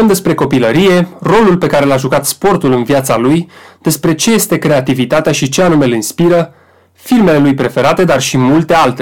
despre copilărie, rolul pe care l-a jucat sportul în viața lui, despre ce este creativitatea și ce anume îl inspiră, filmele lui preferate, dar și multe altele.